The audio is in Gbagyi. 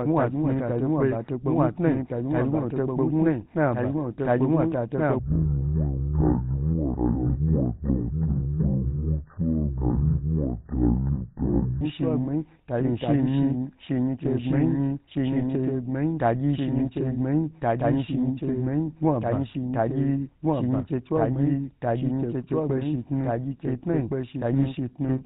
che ayin tagyi cheatu tagyi chemay tagyi gbmayi cheitanba tagyiche yinmwa yinmwa tagyiche chiwagbmay tagyi chawo tagyi cha awo chaba tagyi awo chaayi tagyi awo chatu. tagyiawo chetnayin tagyi awocha yinmwa yinonwa tagyi shiba tagyi shiba dada tagy shiba tagyi cha shiba cha ayin tagy cha tnarba tagyi awo chaba tagy shiba cha chiwagbamy tagyshiba yinmwa yinmwa tagyi chai shita tagychi shita cha gbmayi tagyi chishita cha aba tagy che shitan atu tagyi cha shita cha tnayi tagyi shiba ata tagyi yinmua yinmwa tagyi shiba